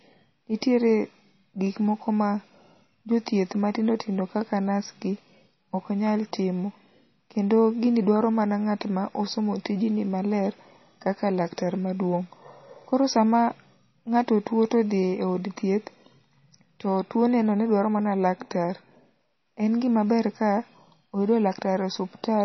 nitiere gik moko ma jothieth matindo tindo kaka nurse gi ok nyal timo. Kendo gini dwaro mana ng'at ma osomo tijni maler kaka aktar maduong'. Koro sama ng'ato odhi eod thieth to tuone no ne dwaro mana laktar, en gima ber ka iyudo laktar e osiptal